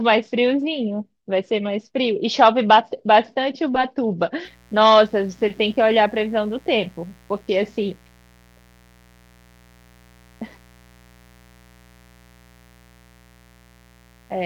mais friozinho, vai ser mais frio. E chove ba- bastante Ubatuba. Nossa, você tem que olhar a previsão do tempo, porque assim,